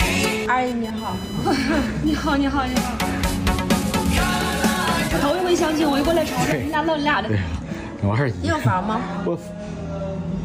二姨你好，你好你好你好。我头一回相亲，我一过来瞅瞅，你俩唠你俩的。对呀，我二姨。你有房吗？我。